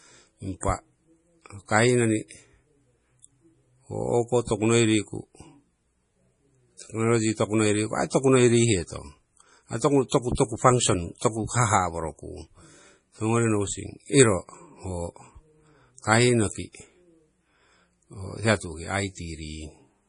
Impa kahih noni ho o'ko tokunoi riku technology toku noi rihetong, toku function toku haha' worokung. Tiwongori nohusing iro ho kahih noki hiya tu'ki it riing.